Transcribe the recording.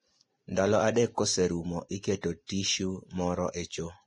Ndalo adek koserumo, iketo tishu moro e cho